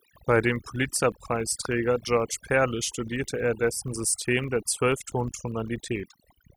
Bei dem Pulitzerpreisträger George Perle studierte er dessen System der Zwölfton-Tonalität.